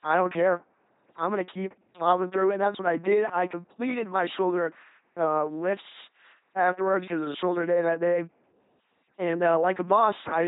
I don't care. I'm gonna keep plowing through, and that's what I did. I completed my shoulder uh, lifts afterwards because it was a shoulder day that day. And uh, like a boss, I